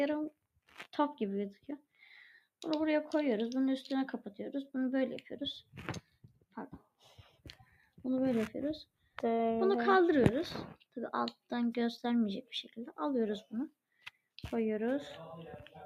Yarım top gibi gözüküyor. Bunu buraya koyuyoruz. Bunun üstüne kapatıyoruz. Bunu böyle yapıyoruz. Pardon. Bunu böyle yapıyoruz. Bunu kaldırıyoruz. Tabi alttan göstermeyecek bir şekilde alıyoruz bunu koyuyoruz.